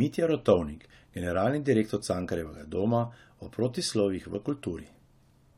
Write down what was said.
Mitja Rotovnik, generalni direktor Cankarjevega doma, o protislovjih v kulturi.